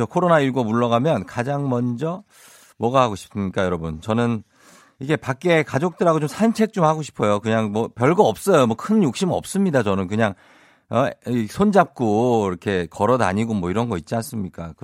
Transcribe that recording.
코로나19 물러가면 가장 먼저 뭐가 하고 싶습니까, 여러분? 저는 이게 밖에 가족들하고 좀 산책 좀 하고 싶어요. 그냥 뭐 별거 없어요. 뭐 큰 욕심 없습니다. 저는 그냥 어, 손잡고 이렇게 걸어 다니고 뭐 이런 거 있지 않습니까?